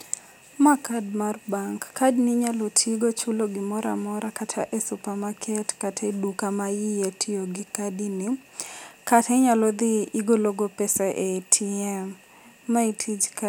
Ma card mar bank, card ni inyalo ti go chulo gomoro amora, kata e supermarket kata e duka ma iye tiyo gi kadi ni, kata inyalo dhi golo go pesa e ATM. Mae e tij